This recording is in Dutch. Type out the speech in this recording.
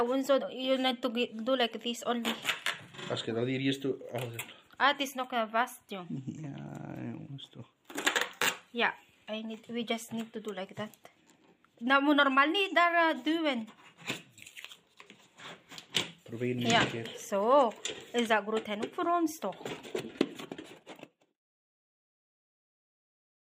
one so you need to do like this only. Аз ще дади риесто. А, ти си нокъв вас, тю. Yeah, I need, we just need to do like that. Na mo normal ni dara duwen. Probeer nu yeah. So, is that groot genoeg voor ons toch? En dan